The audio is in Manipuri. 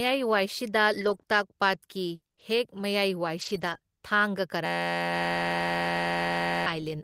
ꯃꯌꯥꯏꯋꯥꯏꯁꯤꯗ ꯂꯣꯛꯇꯥꯛ ꯄꯥꯠꯀꯤ ꯍꯦꯛ ꯃꯌꯥꯏꯋꯥꯏꯁꯤꯗ ꯊꯥꯡꯒ ꯀꯔꯥꯡ ꯑꯥꯏꯂꯦꯟ